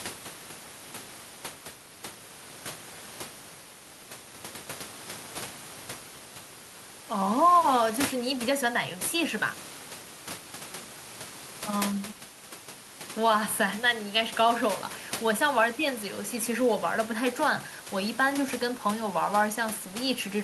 哦，就是你比较喜欢打游戏是吧？嗯，哇塞，那你应该是高手了。我像玩电子游戏，其实我玩的不太转，我一般就是跟朋友玩玩像 Switch 这